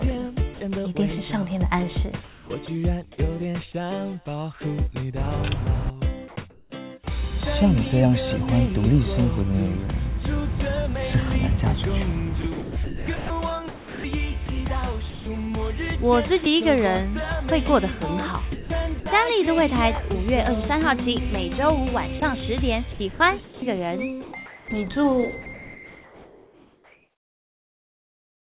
理，一定是上天的暗示。我居然有点想保护你到老。像你这样喜欢独立生活的女人，是很难嫁出去的。我自己一个人会过得很好。三里台会台，五月二十三号起，每周五晚上十点。喜欢一个人，你住。